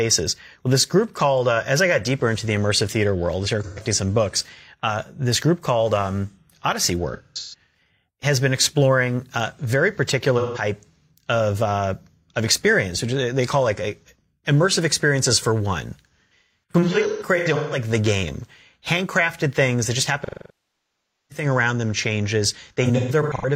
spaces. Well, this group called, uh, as I got deeper into the immersive theater world, started collecting some books, uh, this group called um, Odyssey Works has been exploring a uh, very particular type of, uh, of experience, which they call like immersive experiences for one. Completely crazy, almost like the game handcrafted things that just happen around them changes. They know they're part